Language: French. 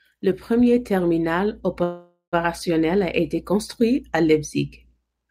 Le premier terminal opérationnel a été construit à Leipzig.